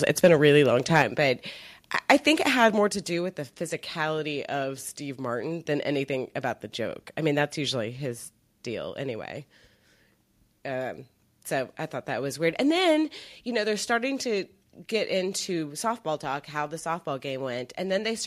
It's been a really long time, but I think it had more to do with the physicality of Steve Martin than anything about the joke. I mean, that's usually his deal anyway. Um, so I thought that was weird. And then, you know, they're starting to get into softball talk, how the softball game went. And then they